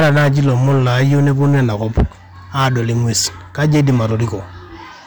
naji lomon layieu nepuonu enakop adol inguesi ,kaji aidim atoriko